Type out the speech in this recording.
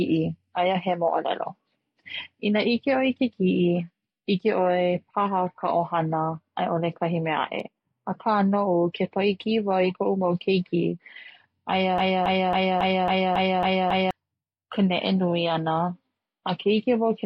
kiʻi aia he moʻolelo ina ʻike ʻoe ke kiʻi ʻike ʻoe paha ka ʻohana aiʻole kahi mea ʻe aʻe aka noʻu ke paʻikiʻi wau i kaʻu mau keiki aia ka neʻe nui ʻana a ke ʻike wau kela